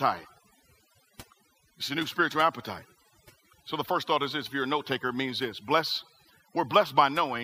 It's a new spiritual appetite. So the first thought is this if you're a note taker, it means this bless, we're blessed by knowing